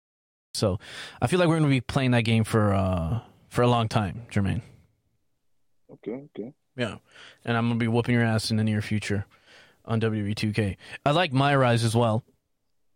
So I feel like we're going to be playing that game for uh, for a long time, Jermaine. Okay. Okay. Yeah, and I'm going to be whooping your ass in the near future on WWE 2K. I like My Rise as well.